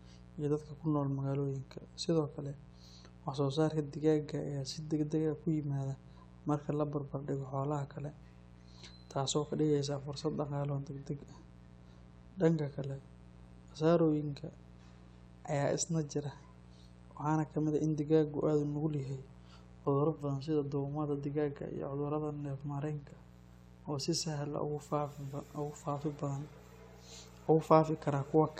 iyo dadka ku nool magaalooyinka. Sidoo kale, wax soo saarka digaagga ayaa si degdeg ah ku yimaada marka la barbar dhigo xoolaha kale, taasoo ka dhigaysa fursad dhaqaale oo degdeg ah. Dhanka kale, qasaarooyinka ayaa isna jira, waxaana kamid ah in digaaggu aad ugu nugul yahay cudurro badan sida duumada digaagga iyo cudurrada neef-mareenka oo si sahal ah ugu faafi kara kuwa